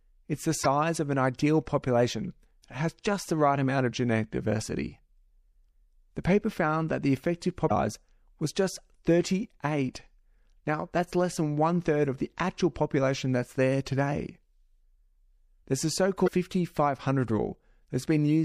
It's the size of an ideal population that has just the right amount of genetic diversity. The paper found that the effective size was just 38. Now, that's less than one third of the actual population that's there today. There's the so called 5500 rule, that's been used